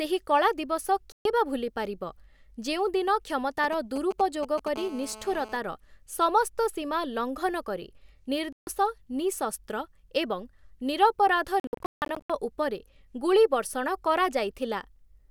ସେହି କଳାଦିବସ କିଏ ବା ଭୁଲିପାରିବ, ଯେଉଁଦିନ କ୍ଷମତାର ଦୁରୂପଯୋଗ କରି ନିଷ୍ଠୁରତାର ସମସ୍ତ ସୀମା ଲଂଘନ କରି ନିର୍ଦ୍ଦୋଷ, ନିଃଶସ୍ତ୍ର ଏବଂ ନିରପରାଧ ଲୋକମାନଙ୍କ ଉପରେ ଗୁଳିବର୍ଷଣ କରାଯାଇଥିଲା ।